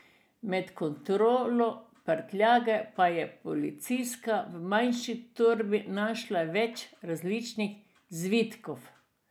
Med kontrolo prtljage pa je policistka v manjši torbi našla več različnih zvitkov.